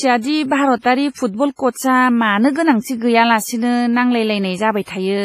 दि भारतारि फुटबल क'चआ मानो गोनांथि गैयालासेनो नांलायलायनाय जाबाय थायो!